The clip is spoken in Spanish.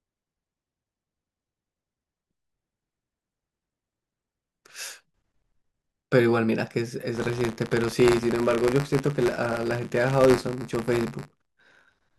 Pero igual, mira que es, es reciente, pero sí, sin embargo, yo siento que la, la gente ha dejado de usar mucho Facebook.